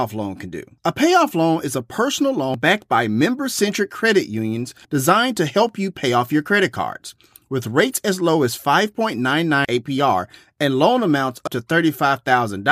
loan can do. A payoff loan is a personal loan backed by member centric credit unions designed to help you pay off your credit cards with rates as low as 5.99% APR and loan amounts up to $35,000